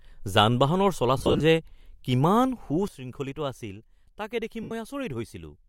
যান-বাহনৰ চলাচল যে কিমান সুশৃংখলিত আছিল তাকে দেখি মই আচৰিত হৈছিলোঁ